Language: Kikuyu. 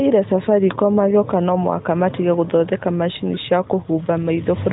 Safaricom makiuga no mũhaka matige gũthondeka macini cia kũhumba maitho